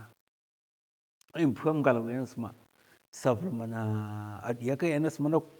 in buhèm ngalawi ngas ma, tsaval mana diyakai ngas manok,